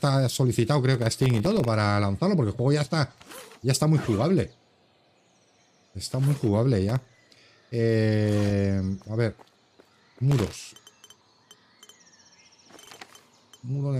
está solicitado, creo que a Steam y todo para lanzarlo, porque el juego ya está, ya está muy jugable. Está muy jugable ya. Eh, a ver, muros. Muro de